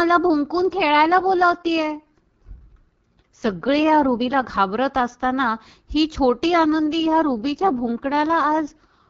मला भुंकून खेळायला बोलावतीये सगळे या रुबीला घाबरत असताना ही छोटी आनंदी ह्या रुबीच्या भुंकण्याला आज